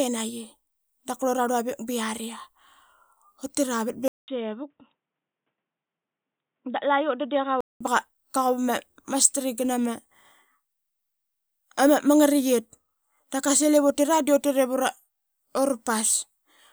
kenaqi da qurlura rluavik biaria. Utiravit be sevuk, da la utdan de qavait ba qa quap ama stringana ma ama ngariqit da qasil ip utira de utit ivara pas.